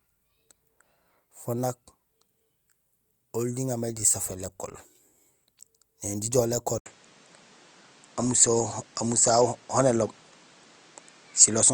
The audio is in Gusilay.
fo nak oli jiŋa mé jisafé lékool. Éni jijoow lékool amusé hahu hoon éloob siloson san